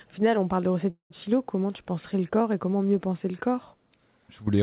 au final, on parle de recette philo, comment tu penserais le corps et comment mieux penser le corps Je voulais